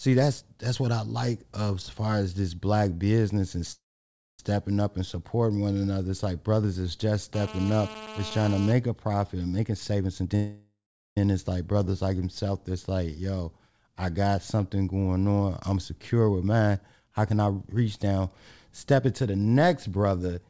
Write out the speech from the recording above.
See, that's that's what I like as far as this black business and stepping up and supporting one another. It's like brothers is just stepping up. It's trying to make a profit and making savings, and then it's like brothers like himself that's like, "Yo, I got something going on. I'm secure with mine. How can I reach down, step into the next brother?"